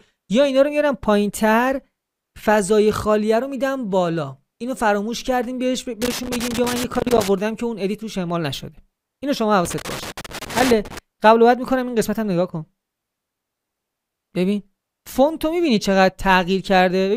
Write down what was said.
یا اینا رو میارم پایین تر فضای خالیه رو میدم بالا اینو فراموش کردیم بهش بهشون بگیم یا من یه کاری آوردم که اون ادیت روش اعمال نشده اینو شما حواست باشه حله قبل و بعد میکنم این قسمت هم نگاه کن ببین فونت رو میبینی چقدر تغییر کرده